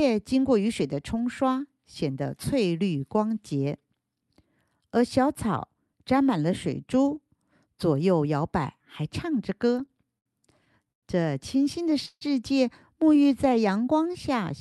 经过雨水的冲刷，显得翠绿光洁；而小草沾满了水珠，左右摇摆，还唱着歌。这清新的世界沐浴在阳光下，